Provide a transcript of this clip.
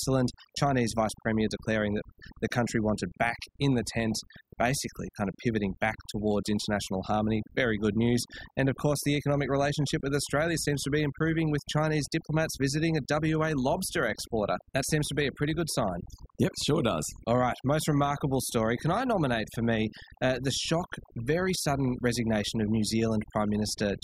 Switzerland, Chinese Vice Premier declaring that the country wanted back in the tent, basically kind of pivoting back towards international harmony. Very good news. And of course, the economic relationship with Australia seems to be improving meeting with Chinese diplomats visiting a WA lobster exporter. That seems to be a pretty good sign. Yep, sure does. All right, most remarkable story. Can I nominate for me uh, the shock, very sudden resignation of New Zealand Prime Minister